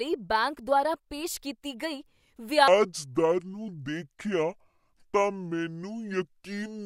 ਲਈ ਬੈਂਕ ਦੁਆਰਾ ਪੇਸ਼ ਕੀਤੀ ਗਈ ਵਿਆਜ ਦਰ ਨੂੰ ਦੇਖਿਆ ਤਾਂ ਮੈਨੂੰ ਯਕੀਨ